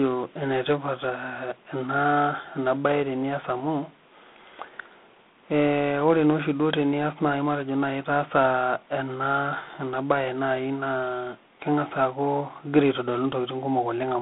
atejo enetipat ena mbae tenias amu ore naa oshi teneku etaasa ena mbae neeku egira aitodolu mbaa kumok